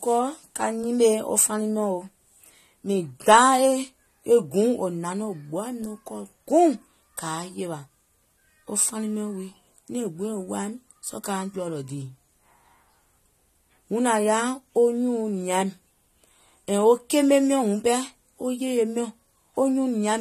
kɔɔ ka nyimèè wo faniŋ miɔ̀ŋ wo, mìŋ daa e gùuŋ wò hnàŋ nɔŋ wò gboàìm nɔŋ kɔɔ guùŋ kàa yèwè. Wo faniŋ miɔ̀ŋ wii, nɛ̀ŋ gbiŋ wò woàìm sɔɔ̀ kauŋ jɔ̀ɔ̀lɔ̀ dìì. Wuŋ nàŋ yaà wo nyuùŋ nìaim, yèè wo keeme miɔ̀ŋ wuŋ pɛɛ, wo yèye miɔ̀ŋ, wo nyuùŋ nìaim